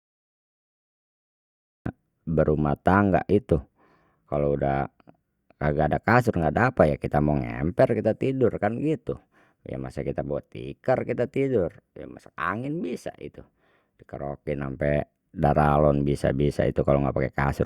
berumah tangga ituh kalau udah kagak ada kasur nggak ada apa kita mau ngemper kita tidur kan gitu ya masa kan ya bawa tiker kita tidur ya masuk angin bisa itu dikerokin ampe daralon bisa bisa itu kalau nggak pake kasur